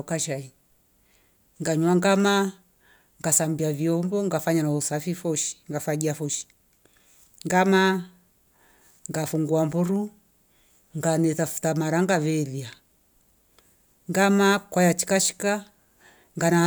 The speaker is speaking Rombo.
kashai ngasambia fibakuri ngaheiya foshi ngamaa ngahareuva mburu ngane sengetra mara ngavelia ngamaa ngane sengetra cha kwaya nganeasa